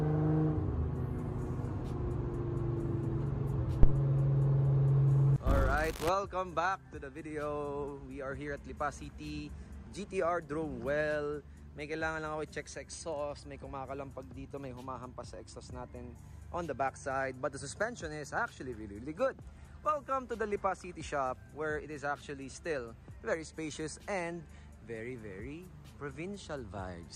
Welcome back to the video. We are here at Lipa City GTR drove Well. May kailangan lang ako i-check sa exhaust. May kumakalampag dito. May humahampas sa exhaust natin on the backside. But the suspension is actually really, really good. Welcome to the Lipa City shop where it is actually still very spacious and very, very provincial vibes.